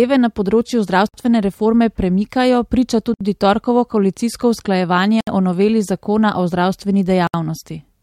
na področju zdravstvene reforme premikajo, priča tudi torkovo koalicijsko usklajevanje o noveli zakona o zdravstveni dejavnosti.